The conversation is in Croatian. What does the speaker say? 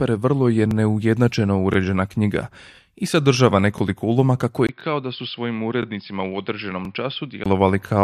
vrlo je neujednačeno uređena knjiga i sadržava nekoliko ulomaka koji kao da su svojim urednicima u određenom času djelovali kao